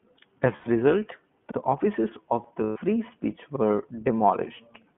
As result, the offices of the "Free Speech" were demolished.